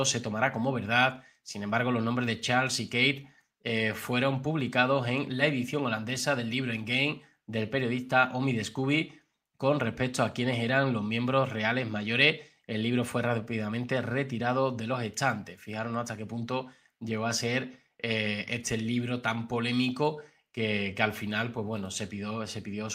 se tomará como verdad. Sin embargo, los nombres de Charles y Kate eh, fueron publicados en la edición holandesa del libro en game del periodista Omi Descubi con respecto a quienes eran los miembros reales mayores. El libro fue rápidamente retirado de los estantes. Fijaron hasta qué punto llegó a ser eh, este libro tan polémico que, al final, pues bueno, se se pidió